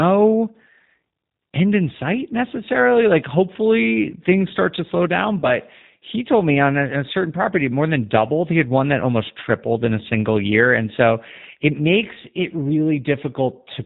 no end in sight necessarily. Like hopefully things start to slow down, but he told me on a, a certain property more than doubled. He had one that almost tripled in a single year. And so it makes it really difficult to